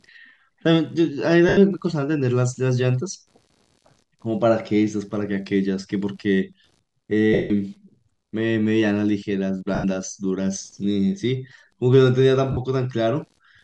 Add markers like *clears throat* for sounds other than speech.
*clears throat* También, yo- a mí también me costaba entender las, las llantas, como para qué estas, para qué aquellas, que por qué. eh, me- medianas, ligeras, blandas, duras, eh, sí, como que no tenía tampoco tan claro,